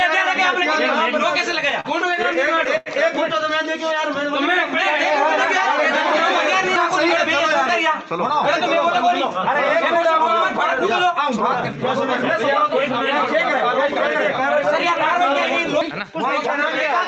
आपने कैसे लगाया एक घंटा तो मैं देखियो यार तो मैं चलो अरे एक घंटा